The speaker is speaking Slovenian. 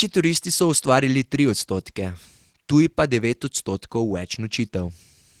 turisti so ustvarili tri odstotke, tuji pa devet odstotkov več nočitev.